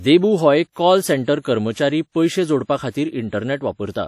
देबू हो एक call centre कर्मचारी पयशे जोडपाखातीर इंटरनॅट वापरता.